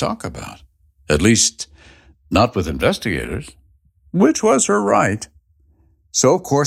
talk about, at least not with investigators, which was her right. So, of course,